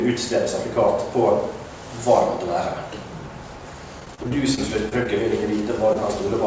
utstede sertifikat på hva det måtte være. Og du som sluttbruker vil ikke vite hva du kan stole